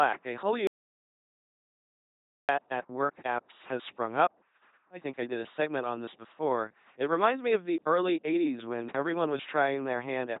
Slack, a whole chat at work apps has sprung up. I think I did a segment on this before. It reminds me of the early 80s when everyone was trying their hand at